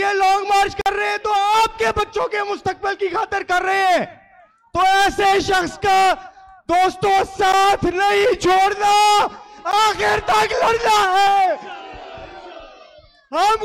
ये लॉन्ग मार्च कर रहे हैं तो आपके बच्चों के मुस्तकबिल की खातर कर रहे हैं तो ऐसे शख्स का दोस्तों साथ नहीं छोड़ना आखिर तक लड़ना है हम